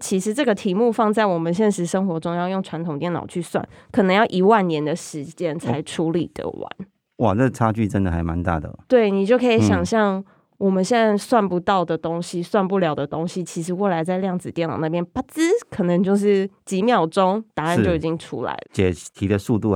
其实这个题目放在我们现实生活中要用传统电脑去算，可能要一万年的时间才处理得完。哇，这差距真的还蛮大的。对你就可以想象。我们现在算不到的东西，算不了的东西，其实未来在量子电脑那边，啪滋，可能就是几秒钟，答案就已经出来，了。解题的速度